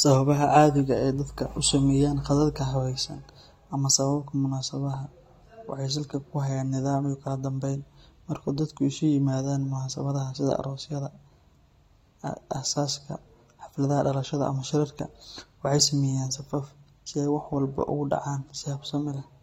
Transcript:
Sababaha caadiga ah ee dadka u sameeyaan khadadka habeysan ama safafka munaasabadaha waxay salka ku hayaan nidaam iyo kala dambeyn. Marka dadku isu yimaadaan munaasabadaha sida aroosyada, aasaska, xafladaha dhalashada ama shirarka, waxay sameeyaan safaf si ay wax walba ugu dhacaan si habsami leh.